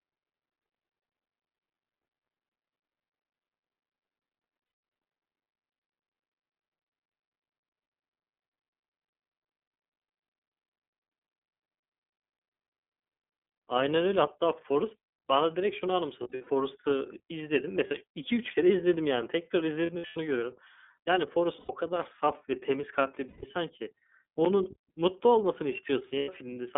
Aynen öyle. Hatta Forrest bana direkt şunu anımsatıyor. Forrest'ı izledim. Mesela iki üç kere izledim yani. Tekrar izledim izlediğimde şunu görüyorum. Yani Forrest o kadar saf ve temiz kalpli insan ki. Onun mutlu olmasını istiyorsun filmde